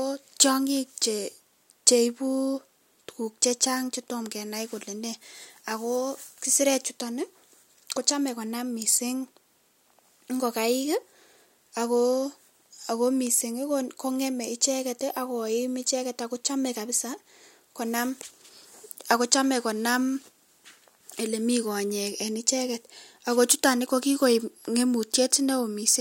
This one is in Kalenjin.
tyongiik che ibuu tuguk chechang che tomgenai kole nee agoo kesreek chuton kochome konai missing ngogaik ago mising kongeme icheget agoim icheget ago chome kabiza konam olemii gonyeek en icheget ago chuton ko gigoek ngemutyet neoo kot mising